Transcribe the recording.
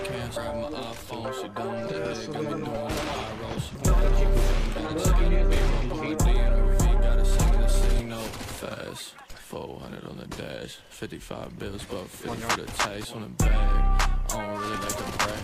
can, so grab my iPhone. She done the head, got me doing the high roll. She wanna keep 100 on the dash, 55 bills, but 50 for the taste on the bag. I don't really like to brag,